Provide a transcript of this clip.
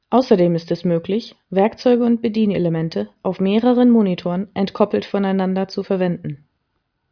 Außerdem ist es möglich, Werkzeuge und Bedienelemente auf mehreren Monitoren entkoppelt voneinander zu verwenden.